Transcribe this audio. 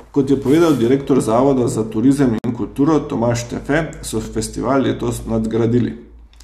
Kot je povedal direktor zavoda za turizem in kulturo Tomaž Štefe, so festival letos nadgradili.